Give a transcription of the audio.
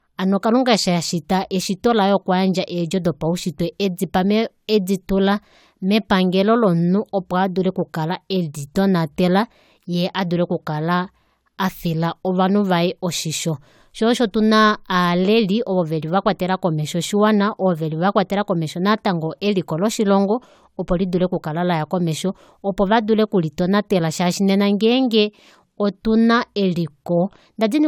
Hono kalunga eshi ashita eshito laye okwayandja eedjo dopaushitwe edipa mee editula mepangelo lomunhu opo adule edi tonatala yee adule okukala afila ovanhu vaye oshisho shoo osho tuna ovaleli ovo veli vakwatela komesho oshiwana ovo veli vakwatela komesho natango eliko loshilongo opo lidule okukala laya komesho opo vadule kulitonatela shaashi nena ngeenge otuna eliko ndadini